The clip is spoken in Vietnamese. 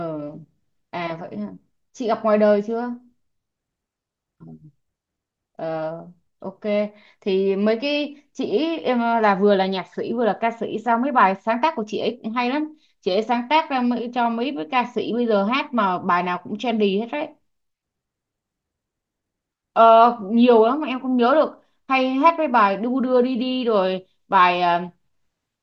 ờ, à vậy hả? Chị gặp ngoài đời chưa? Ừ. Ờ, ok thì mấy cái chị ấy, em ờ, là vừa là nhạc sĩ vừa là ca sĩ sao mấy bài sáng tác của chị ấy cũng hay lắm. Chị ấy sáng tác ra mấy, cho mấy cái ca sĩ bây giờ hát mà bài nào cũng trendy hết đấy. Ờ, nhiều lắm mà em không nhớ được hay hát mấy bài đu đưa đi đi rồi bài à,